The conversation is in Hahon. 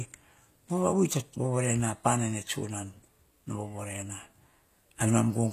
powa wi tsa vovore na panane tsunan no vovore na ar nemam gogono